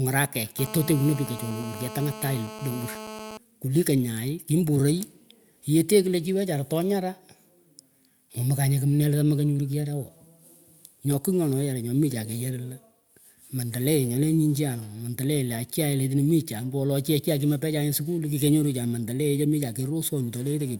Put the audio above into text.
kungarakech ketokunah pikachoh lewur ketagha tagh lewur ku; liko nyay kimburay yeteh klah chih wechara to nyarah momakanyeh kimneh lah temakanyoruh kiyarah lah maendeleo nyolah nyinjah noh nandeleo lo achah letinah mihchah mbo wolo chechan chi mapechah skull kikehnyoruchah mandeleo michah kerosunuh tolenyeteh